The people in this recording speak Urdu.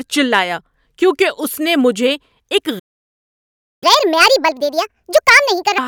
چلایا کیونکہ اس نے مجھے ایک غیر معیاری بلب دے دیا جو کام نہیں کر رہا